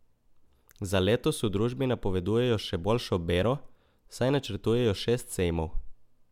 Za letos v družbi napovedujejo še boljšo bero, saj načrtujejo šest sejmov.